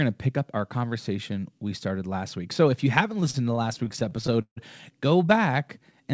going to pick up our conversation we started last week. So if you haven't listened to last week's episode, go back and